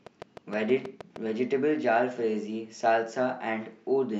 Vegetable Jalfrezi Salsa and Oden